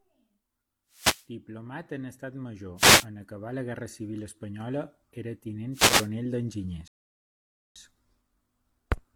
Diplomat en estat major, en acabar la guerra civil espanyola era tinent coronel d'enginyers.